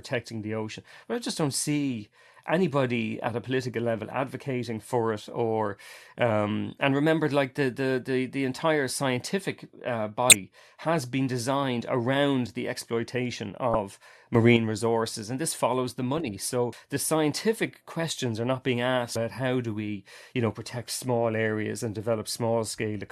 protecting the ocean. But I just don't see anybody at a political level advocating for it or um, and remembered like the the the, the entire scientific uh, body has been designed around the exploitation of marine resources and this follows the money so the scientific questions are not being asked about how do we you know protect small areas and develop small scale